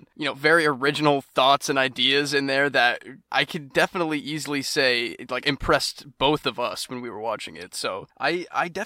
you know very original thoughts and ideas in there that I could definitely easily say it, like impressed both of us when we were watching it. So I I